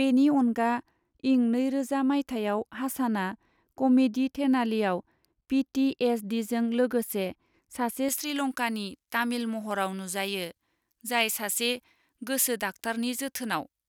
बिनि अनगा इं नैरोजा माइथाइयाव हासानआ क'मेडी थेनालीआव पी टी एस डीजों लोगोसे सासे श्रीलंकानि तामिल महराव नुजायो, जाय सासे गोसो डाक्टारनि जोथोनाव